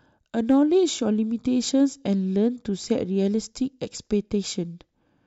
acknowledge your limitations and learn to set realistic expectations